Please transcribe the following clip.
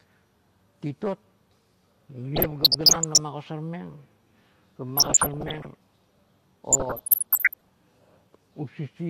titot mirio pagap ganam la magosarmeng ga magosarmeng o usising